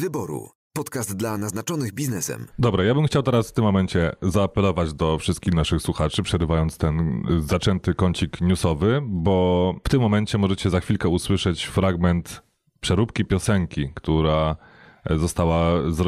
wyboru. Podcast dla naznaczonych biznesem. Dobra, ja bym chciał teraz w tym momencie zaapelować do wszystkich naszych słuchaczy, przerywając ten zaczęty kącik newsowy, bo w tym momencie możecie za chwilkę usłyszeć fragment przeróbki piosenki, która e, została